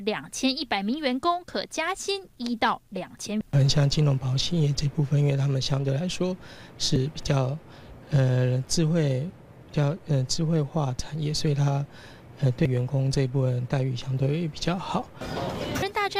两千一百名员工可加薪一到两千像金融保险业这部分，因为他们相对来说是比较呃智慧。叫呃智慧化产业，所以它呃对员工这部分待遇相对比较好。人大战，